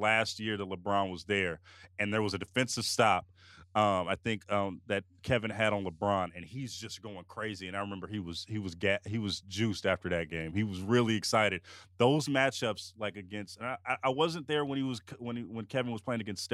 last year that LeBron was there and there was a defensive stop um, I think um, that Kevin had on LeBron and he's just going crazy and I remember he was he was ga- he was juiced after that game he was really excited those matchups like against I, I wasn't there when he was when he, when Kevin was playing against